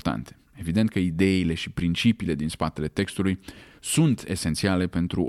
importante, evident că ideile și principiile din spatele textului sunt esențiale pentru